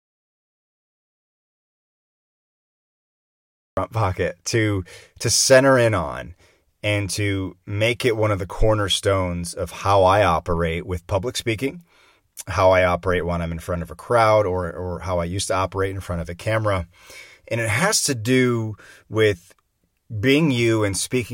front pocket to to center in on and to make it one of the cornerstones of how I operate with public speaking, how I operate when I'm in front of a crowd, or, or how I used to operate in front of a camera. And it has to do with being you and speaking